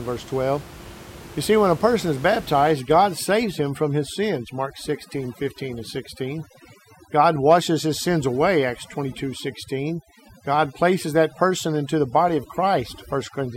verse 12. You see, when a person is baptized, God saves him from his sins, Mark 16, 15 and 16. God washes his sins away, Acts 22, 16. God places that person into the body of Christ, 1 Corinthians